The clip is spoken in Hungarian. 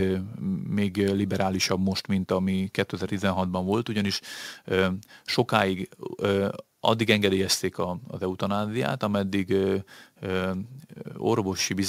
még liberálisabb most, mint ami 2016-ban volt, ugyanis sokáig addig engedélyezték a, az eutanáziát, ameddig ö, ö, orvosi